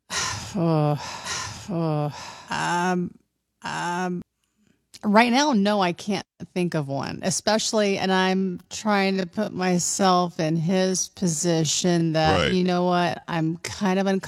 oh, um Right now, no, I can't think of one, especially, and I'm trying to put myself in his position that, right. you know what, I'm kind of